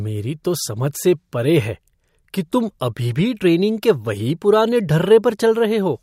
मेरी तो समझ से परे है कि तुम अभी भी ट्रेनिंग के वही पुराने ढर्रे पर चल रहे हो!